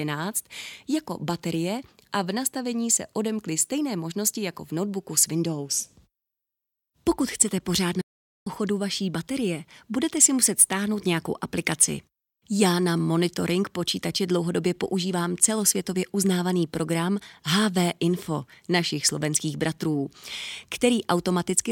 11 jako baterie a v nastavení se odemkly stejné možnosti jako v notebooku s Windows. Pokud chcete pořádná chodu vaší baterie, budete si muset stáhnout nějakou aplikaci. Já na monitoring počítače dlouhodobě používám celosvětově uznávaný program HV Info našich slovenských bratrů, který automaticky